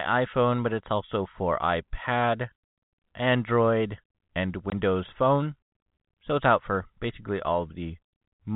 iPhone, but it's also for iPad, Android, and Windows Phone. So it's out for basically all of the